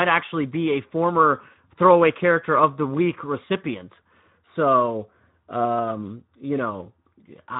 actually be a former throwaway character of the week recipient. So, um, you know,